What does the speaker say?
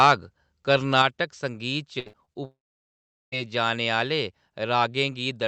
राग कर्नाटक संगीत च कीते जाने आह्‌‌‌ले रागें गी